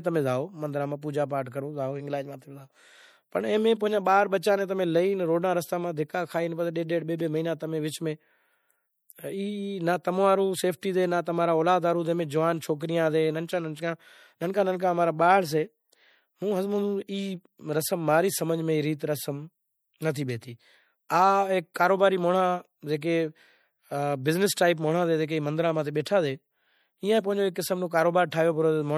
ای